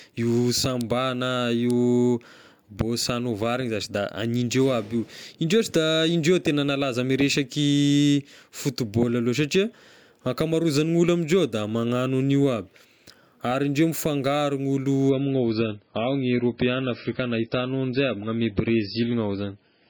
io samba na, io bossa nova regny zashy da hanindreo aby io, indreo-shy da indreo tegna nalaza ame resaky football aloha satria akamarozan'ny olo ame indreo fa magnano an'io aby, ary indreo mifangaro ny olo amign'ny ao zagny, ao ny erôpeana, ny afrikana, ahitagnao izay aby ame Brezily ao zagny.